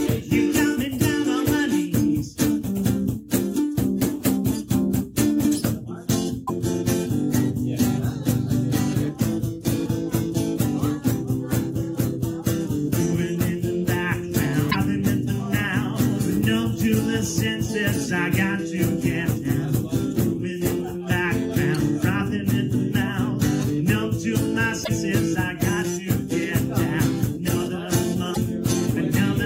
ever since I got to get not help. Moving in the background, frothing at the mouth, numb to my senses, I got to